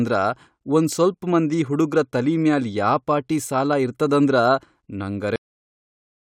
ಒಂದ್ ಸ್ವಲ್ಪ್ ಮಂದಿ ಹುಡುಗ್ರ ತಲೀ ಮ್ಯಾಲ್ ಯಾಪಾಟಿ ಸಾಲಾ ಇರ್ತದಂದ್ರ ನಂಗರೆ ಹೊಂಡ್ವಲ್ದು.